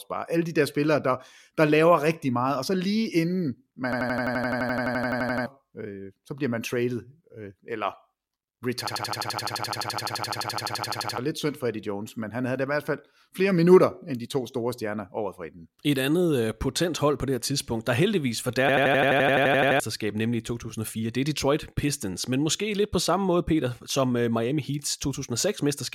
bare. Alle de der spillere, der, der laver rigtig meget. Og så lige inden man øh, så bliver man traded. Øh, eller retire Så lidt synd for Eddie Jones, men han havde i hvert fald flere minutter end de to store stjerner over for inden. Et andet øh, potent hold på det her tidspunkt, der heldigvis for deres mesterskab, nemlig i 2004, det er Detroit Pistons, men måske lidt på samme måde, Peter, som øh, Miami Heats 2006 mesterskab